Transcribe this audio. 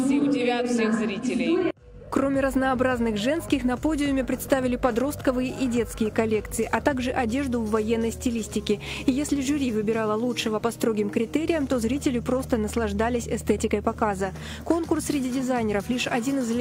и удивят всех зрителей. Кроме разнообразных женских, на подиуме представили подростковые и детские коллекции, а также одежду в военной стилистике. И если жюри выбирало лучшего по строгим критериям, то зрители просто наслаждались эстетикой показа. Конкурс среди дизайнеров – лишь один из